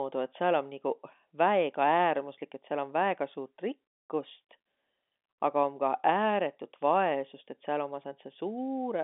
et sääl om niguq väega äärmusik, et sääl om väega suurt rikkust, aga om ka ääretüt vaesust. Et sääl ommaq sääntseq suurõq